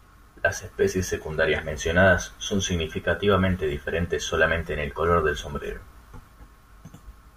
Las especies secundarias mencionadas, son significativamente diferentes solamente en el color del sombrero.